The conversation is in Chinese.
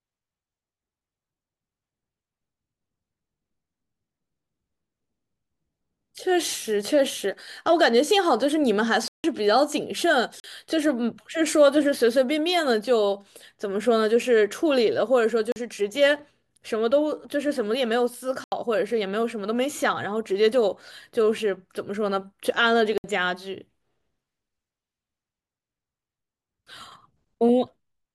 确实，确实啊，我感觉幸好就是你们还算是比较谨慎，就是嗯不是说就是随随便便的就怎么说呢，就是处理了，或者说就是直接什么都就是什么也没有思考，或者是也没有什么都没想，然后直接就就是怎么说呢，去安了这个家具。嗯，